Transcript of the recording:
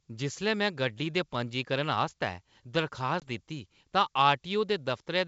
जिसलै में गड्डी दे पंजीकरण आस्तै दरखास्त दित्ती तां आरटीओ दे दफतरै